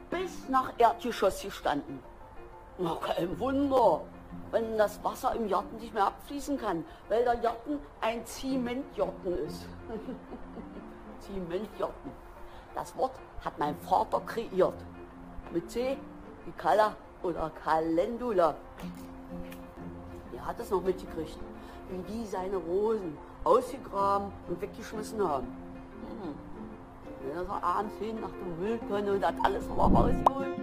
bis nach Erdgeschoss gestanden. Na, kein Wunder, wenn das Wasser im Garten nicht mehr abfließen kann, weil der Garten ein Zementjarten ist. Zementjarten. Das Wort hat mein Vater kreiert. Mit C, die Kalla oder Kalendula. Er hat es noch mitgekriegt, wie die seine Rosen ausgegraben und weggeschmissen haben. Hm. Dann ist er abends hin nach dem Mülltonne und hat alles nochmal rausgeholt.